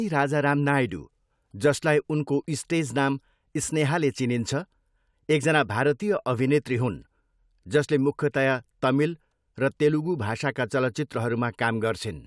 राजाराम नायडू, जसलाई उनको स्टेज नाम स्नेहाले चिनिन्छ, एकजना भारतीय अभिनेत्री हुन् जसले मुख्यतया तमिल र तेलुगू भाषाका चलचित्रहरूमा काम गर्छिन्।